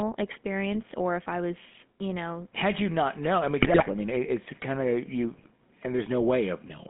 experience or if I was, you know. Had you not know, I mean, exactly. I mean, it, it's kind of you, and there's no way of knowing